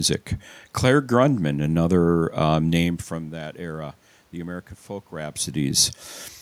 music. Clare Grundman, another um, name from that era, the American Folk Rhapsodies.